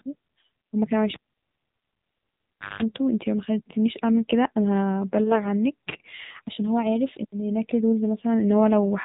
هما كانوا عايشين لمامته انتي لو ما خلتنيش أعمل كده أنا هبلغ عنك عشان هو عارف ان هناك الرولز مثلا ان هو لو